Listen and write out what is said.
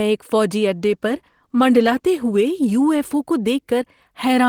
ایک فوجی اڈے پر منڈلاتے ہوئے یو ایف او کو دیکھ کر حیران